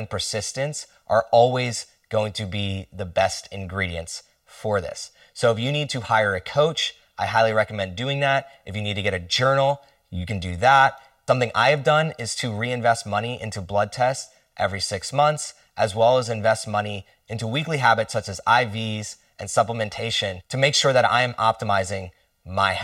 and persistence are always going to be the best ingredients for this. So if you need to hire a coach, I highly recommend doing that. If you need to get a journal, you can do that. Something I have done is to reinvest money into blood tests every six months, as well as invest money into weekly habits such as IVs and supplementation to make sure that I am optimizing my